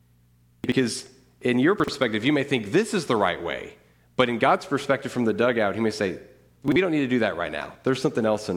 Because in your perspective, you may think this is the right way but in God's perspective from the dugout, he may say, we don't need to do that right now. There's something else in